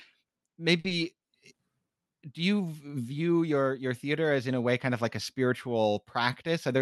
maybe do you view your your theater as in a way kind of like a spiritual practice uh, there's